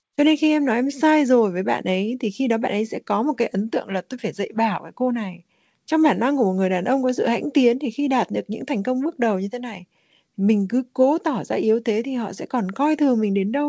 Cho nên khi em nói em sai rồi với bạn ấy thì khi đó bạn ấy sẽ có một cái ấn tượng là tôi phải dạy bảo cái cô này. Trong bản năng của một người đàn ông có sự hãnh tiến thì khi đạt được những thành công bước đầu như thế này, mình cứ cố tỏ ra yếu thế thì họ sẽ còn coi thường mình đến đâu